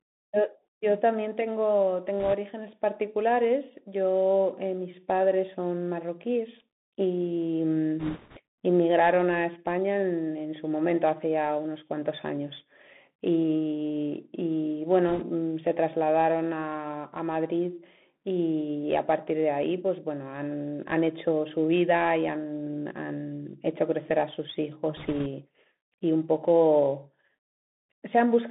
yo, yo también tengo, tengo orígenes particulares. Yo, eh, mis padres son marroquíes y mm, inmigraron a España en, en su momento, hace ya unos cuantos años. Y, y, bueno, mm, se trasladaron a, a Madrid y a partir de ahí, pues bueno, han, han hecho su vida y han, han hecho crecer a sus hijos y, y un poco... Se han buscado